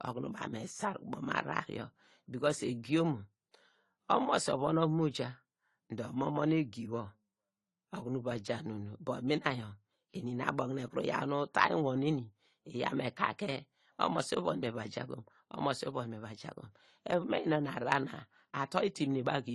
okunu baw me sar ku ubo mu a hrar yor egi omo, omosi ovan wor ovan mo ja dor mo mon egi wor okunu wa ja nu nu, dor mina yor eni nu abo okunu ekuru yor nu utami nor neni eyaw me ka ke omosi uvan me va ja, kom omosi uvan me va ja kom, evu me yinonen ahrar na ator itimine baw kire